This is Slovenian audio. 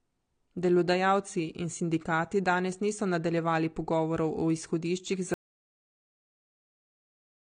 Delodajalci in sindikati danes niso nadaljevali pogovorov o izhodiščih za